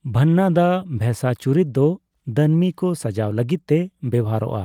ᱵᱟᱱᱱᱟᱫᱟ ᱵᱷᱮᱹᱥᱟ ᱪᱩᱨᱤᱛ ᱫᱚ ᱫᱟᱹᱱᱢᱤ ᱠᱚ ᱥᱟᱡᱟᱣ ᱞᱟᱹᱜᱤᱫᱛᱮ ᱵᱮᱣᱦᱟᱨᱚᱜᱼᱟ